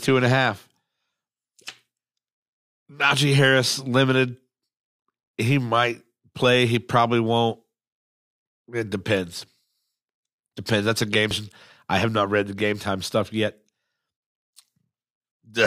and a half. Najee Harris limited. He might play, he probably won't. It depends. Depends. That's a game decision. I have not read the game time stuff yet.